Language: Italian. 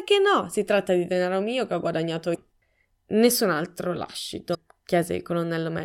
no? Si tratta di denaro mio che ho guadagnato io. Nessun altro lascito, chiese il colonnello